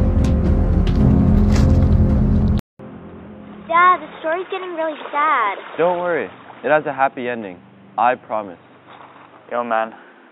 Dad, the story's getting really sad. Don't worry. It has a happy ending. I promise. Yo, man.